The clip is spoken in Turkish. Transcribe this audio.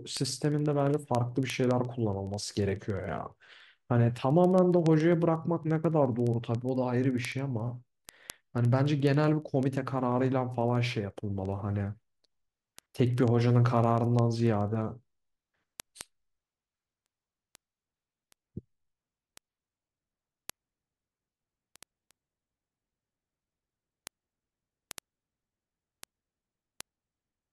sisteminde bence farklı bir şeyler kullanılması gerekiyor ya. Hani tamamen de hocaya bırakmak ne kadar doğru tabii o da ayrı bir şey ama hani bence genel bir komite kararıyla falan şey yapılmalı hani tek bir hocanın kararından ziyade